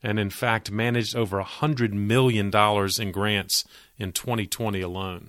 and in fact managed over $100 million in grants in 2020 alone.